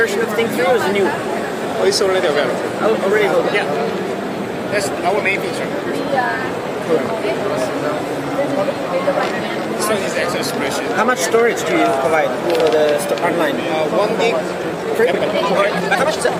version of Thinkfree or is it new? Oh, it's already available. Oh, already available. Yeah. That's our main feature. Cool. So is Excel spreadsheet. How much storage do you provide for the online? Uh, one gig everybody. Okay. But how much is a